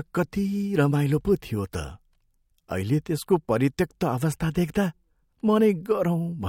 कति रमाइलो पो थियो त। अहिले त्यसको परित्यक्त अवस्था देख्दा मनै गह्रौँ